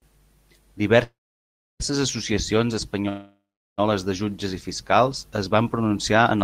Diverses associacions espanyoles de jutges i fiscals es van pronunciar en